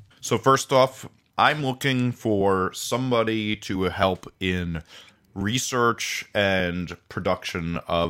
So, first off, I'm looking for somebody to help in research and production of